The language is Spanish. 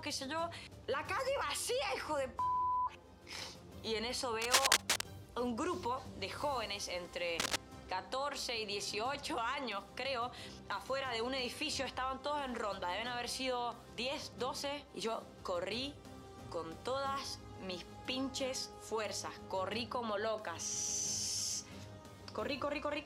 qué sé yo. La calle vacía, hijo de p. Y en eso veo un grupo de jóvenes entre 14 y 18 años, creo, afuera de un edificio, estaban todos en ronda, deben haber sido 10, 12, y yo corrí con todas mis pinches fuerzas. Corrí como locas. Corrí, corrí, corrí